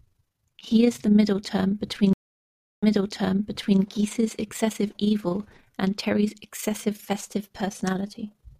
He is the middle term between Geese's excessive evil and Terry's excessive festive personality.